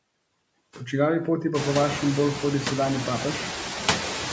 Po čigavi poti pa po vašem bolj hodi sedanji papež?